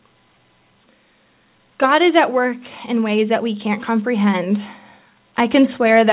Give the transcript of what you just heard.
God is at work in ways that we can't comprehend. I can swear